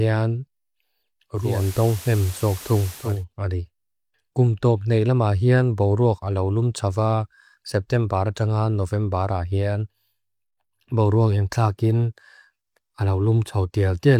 hian ruahi antonghem sogtungani ane. Kumtop neila ma hian boruak alaulum tsawa septembara tanga novembara hian. Boruak hem klakin alaulum tsaw diel